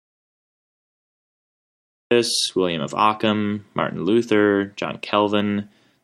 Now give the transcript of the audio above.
Scotus, William of Ockham, Martin Luther, John Calvin,